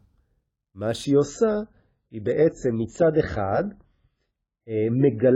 מה שהיא עושה, היא בעצם מצד אחד אה, מגלה